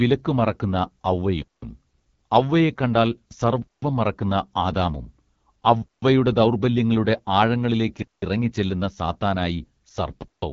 വിലക്കുമറക്കുന്ന ഔവ്വയും ഔവ്വയെക്കണ്ടാൽ സർവ്വം മറക്കുന്ന ആദാമും ഔവ്വയുടെ ദൗർബല്യങ്ങളുടെ ആഴങ്ങളിലേക്കിറങ്ങിച്ചെല്ലുന്ന സാത്താനായി സർപ്പവും